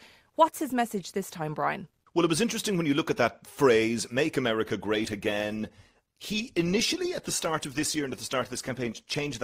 What's his message this time, Brian? Well, it was interesting when you look at that phrase, Make America Great Again. He initially, at the start of this year and at the start of this campaign, changed